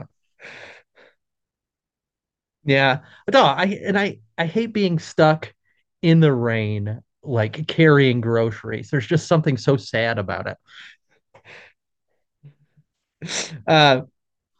Yeah. No, I and I I hate being stuck in the rain, like carrying groceries. There's just something so sad about it. Uh